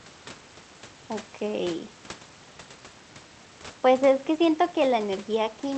ok. Pues es que siento que la energía